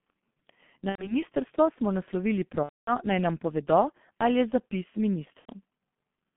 Na ministrstvo smo naslovili naj nam povedo, ali je zapis ministrov.